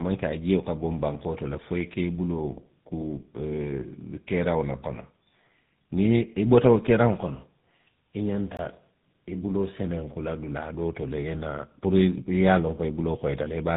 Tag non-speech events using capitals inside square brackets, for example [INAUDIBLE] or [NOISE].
maŋ ke a jio ka boŋ bankoo to le fo i ka i buloo kuu ooo [HESITATION] keeraŋo le kono. niŋ i, i bota wo keeraŋo kono. i ňanta i buloo senenku la dulaa doo to le. i ye naa, puru i ye a loŋ ko i buloo koyita le. i be a